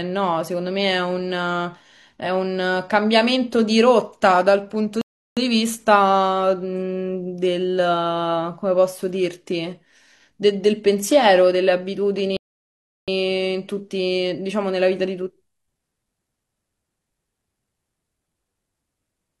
No, secondo me è un, è un cambiamento di rotta dal punto di vista mh, del, come posso dirti, de- del pensiero, delle abitudini, in tutti, diciamo, nella vita di tutti.